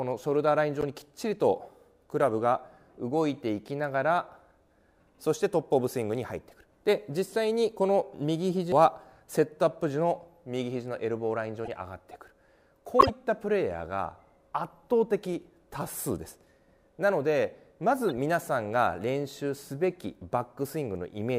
のショルダーライン上にきっちりとクラブが動いていきながらそしてトップオブスイングに入ってくるで実際にこの右肘はセットアップ時の右肘のエルボーライン上に上がってくるこういったプレーヤーが圧倒的多数ですなのでまず皆さんが練習すべきバックスイングのイメ